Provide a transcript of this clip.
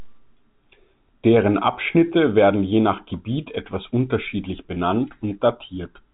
Deren Abschnitte werden je nach Gebiet etwas unterschiedlich benannt und datiert.